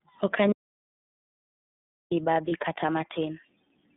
ok anyal jamibadhi kata matin